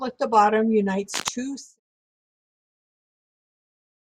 at the bottom unites two symmetrical olive branches.